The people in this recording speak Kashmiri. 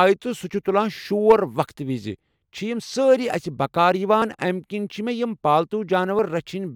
آے تہٕ سُہ چھِ تُلان شور وقتہٕ وِز چھِ یِم سٲری اَسہِ بکار یِوان امہِ کِنۍ چھِ مےٚ یِم پالتو جاناوار رَچھِنۍ